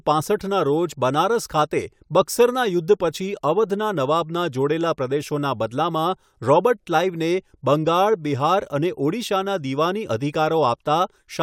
પાંસઠના રોજ બનારસ ખાતે બક્સરના યુદ્ધ પછી અવધના નવાબના જોડેલા પ્રદેશોના બદલામાં રોબર્ટ ક્લાઇવને 'બંગાળ, બિહાર અને ઓડિશાના દિવાની અધિકારો' આપતા